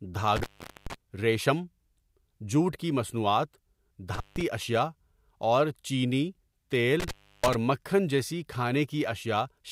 دھاگا، ریشم، جوٹ کی مصنوعات، دھاتی اشیا، اور چینی، تیل مکھن جیسی کھانے کی اشیا